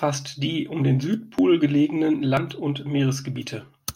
umfasst die um den Südpol gelegenen Land- und Meeresgebiete.